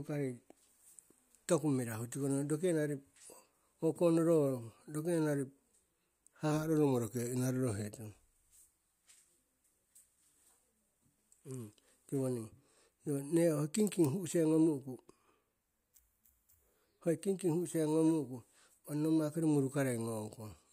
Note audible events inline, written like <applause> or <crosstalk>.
murukarei toku mirahu, tiko ro rokenari, o'oko nororomo, rokenari haha'a roromo roke inaroro hetong. <hesitation> tiwoning, nne, nne hoi kingking hu'use ngomu'uku, hoi kingking hu'use ngomu'uku, ong nommai kori murukarei ngong kong.